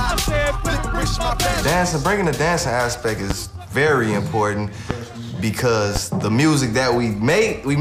Dancing, breaking the dancing aspect is very important because the music that we make, we